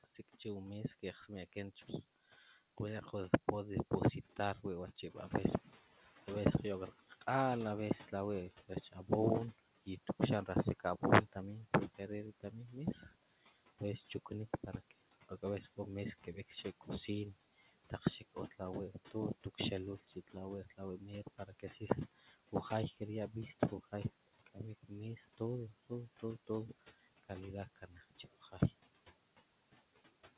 qsik' chi wu mees, keq mequen chu sw, kqbe' despostar wi' wachi' a veces, a vces qyok rq'aqaal a veces tla' wi' rech abono ki' tukxan rajsik ke abono tambien porque are' ri', tambien mees kchuk nik para que k'o vez mees y b'ek xe' cocina taqxik k'o tlawi' de todo tukxelul ahi tlawi' mero para que así wu jaay kirya' vista ju jaay, kk'amik mees todo, todo, todo calidad kkanaj chi' wue jaay